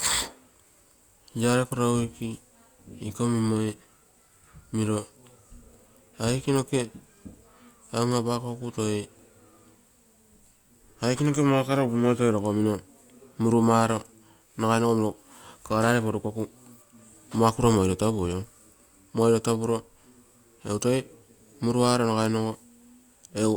lagere koro week iko mimoi, miro aike noke anapakoku toi. Aike noke makaro upumoi toi pogomino murumaro, nagainogo car gere porukoku muakuro moirotopuio, moirotopuro egu toi muruaro nagai